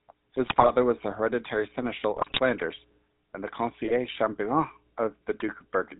His father was hereditary seneschal of Flanders and "conseiller-chambellan" of the Duke of Burgundy.